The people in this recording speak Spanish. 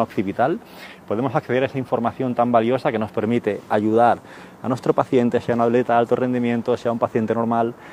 occipital, podemos acceder a esa información tan valiosa que nos permite ayudar a nuestro paciente, sea un atleta de alto rendimiento, sea un paciente normal,